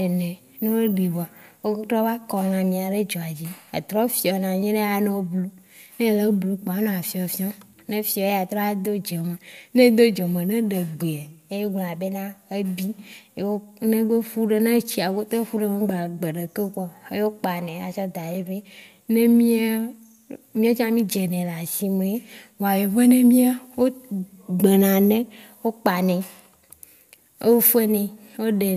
nɛ. Ne o ɖe vɔa, o trɔ na va kɔna ami ɖe dzoa dzi a trɔ fiɔ na nyuiɖe a nɔ blu, n ele blu kpɔa a nɔ fiɔfiɔ. Ne efiɔ eya a trɔ ɖe dze me. Ne eɖe gbea, e mí gblɔna be na ebi. Ewo- ne egbe ƒu ɖe ne etsia gbe te ƒu ɖe me ŋgba gbe ɖeke kpɔ. E o kpanɛ a tsɔ daɖe be ne emiã mía tsã mí dze nɛ le asime ye, vɔa yovo nɛ mí ya o gba na nɛ, o kpanɛ, o fue nɛ o ɖe